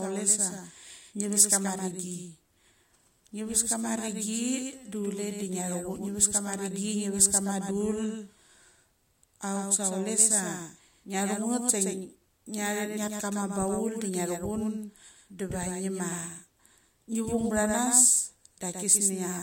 sa chule sa nge vas kama rengi. Ngi vas kams rengi sa chule sa ngiachungat sa ngiatheth ngat chama baul ate ngiachu chandiva ngima ngi voung becha nas da kisnia